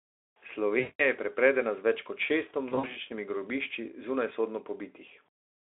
Slovenija je prepredena z več kot šeststo množičnimi grobišči zunajsodno pobitih.